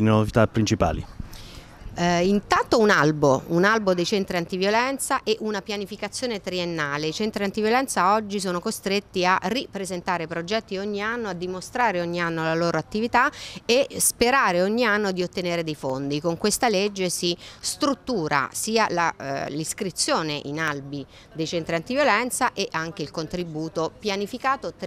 le novità principali? Eh, intanto un albo, un albo dei centri antiviolenza e una pianificazione triennale. I centri antiviolenza oggi sono costretti a ripresentare progetti ogni anno, a dimostrare ogni anno la loro attività e sperare ogni anno di ottenere dei fondi. Con questa legge si struttura sia eh, l'iscrizione eh, in albi dei centri antiviolenza e anche il contributo pianificato